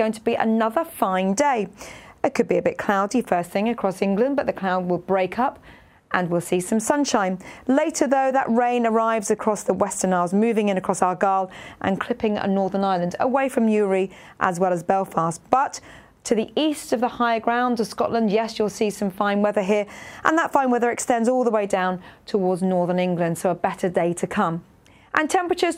going to be another fine day. It could be a bit cloudy first thing across England, but the cloud will break up and we'll see some sunshine. Later, though, that rain arrives across the Western Isles, moving in across Argyll and clipping Northern Ireland, away from Newry as well as Belfast. But to the east of the higher grounds of Scotland, yes, you'll see some fine weather here. And that fine weather extends all the way down towards northern England, so a better day to come. And temperatures